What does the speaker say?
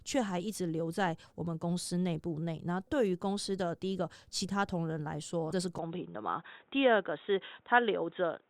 却还一直留在我们公司内部内，那对于公司的第一个其他同仁来说，这是公平的吗？第二个是他留着